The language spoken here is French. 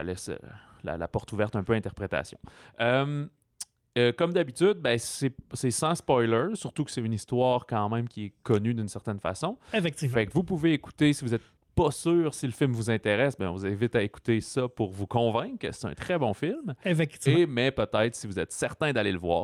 laisse euh, la, porte ouverte un peu à interprétation. Euh, euh, comme d'habitude, ben, c'est sans spoiler, surtout que c'est une histoire quand même qui est connue d'une certaine façon. Effectivement. Fait vous pouvez écouter si vous n'êtes pas sûr si le film vous intéresse, ben on vous invite à écouter ça pour vous convaincre que c'est un très bon film. Effectivement. mais peut-être si vous êtes certain d'aller le voir,